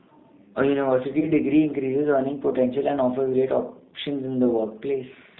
a university degree increases earning potential and offers greater options in the workplace